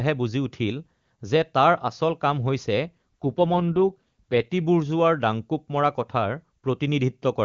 লাহে বুজি উঠিল যে তাৰ আচল কাম হৈছে কূপমণ্ডূক পেটি বুৰ্জোৱাৰ ডাংকোপ মৰা কথাৰ প্ৰতিনিধিত্ব